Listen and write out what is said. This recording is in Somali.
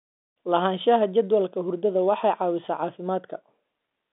Lahaanshaha jadwalka hurdada waxay caawisaa caafimaadka.